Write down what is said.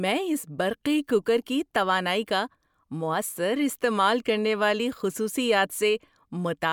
میں اس برقی کوکر کی توانائی کا مؤثر استعمال کرنے والی خصوصیات سے